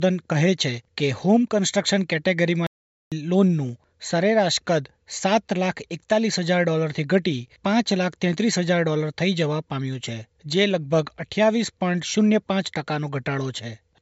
કહે છે કે હોમ કન્સ્ટ્રક્શન કેટેગરીમાં લોનનું સરેરાશ કદ સાત લાખ એકતાલીસ હજાર ડોલરથી ઘટી પાંચ લાખ તેત્રીસ હજાર ડોલર થઈ જવા પામ્યું છે જે લગભગ અઠ્યાવીસ પોઈન્ટ શૂન્ય પાંચ ટકાનો ઘટાડો છે